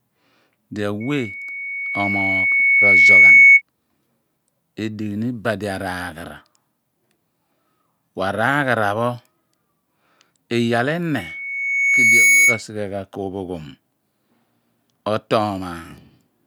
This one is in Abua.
di awe ro zoh edighi ni ibadi araghara kua araghara pho iyaal inne kua di awe ro segh enghan ko pho ghom oto mam